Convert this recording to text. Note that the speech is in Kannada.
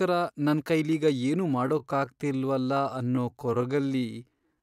ನನ್ಕೈಲೀಗ ಏನೂ ಮಾಡೋಕ್ಕಾಗ್ತಿಲ್ವಲ ಅನ್ನೋ ಕೊರಗಲ್ಲಿ